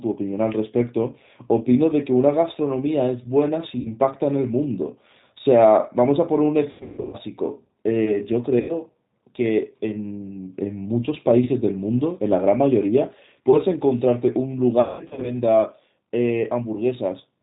tu opinión al respecto, opino de que una gastronomía es buena si impacta en el mundo. O sea, vamos a poner un ejemplo básico. Eh, yo creo que en, en muchos países del mundo, en la gran mayoría, puedes encontrarte un lugar que te venda eh, hamburguesas,